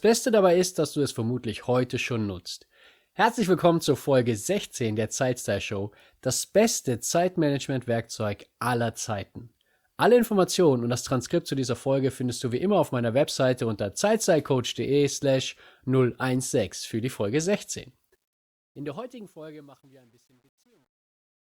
Beste dabei ist, dass du es vermutlich heute schon nutzt. Herzlich willkommen zur Folge 16 der Zeitstyle Show, das beste Zeitmanagement-Werkzeug aller Zeiten. Alle Informationen und das Transkript zu dieser Folge findest du wie immer auf meiner Webseite unter zeitstylecoach.de slash 016 für die Folge 16. In der heutigen Folge machen wir ein bisschen Beziehungspflege.